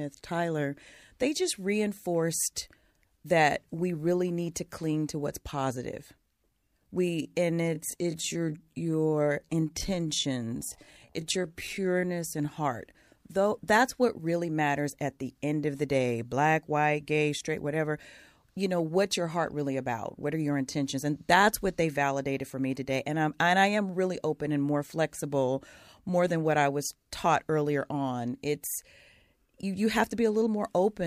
Tyler – they just reinforced that we really need to cling to what's positive. We and it's it's your your intentions, it's your pureness in heart. Though that's what really matters at the end of the day. Black, white, gay, straight, whatever. You know what's your heart really about? What are your intentions? And that's what they validated for me today. And I'm and I am really open and more flexible, more than what I was taught earlier on. It's you you have to be a little more open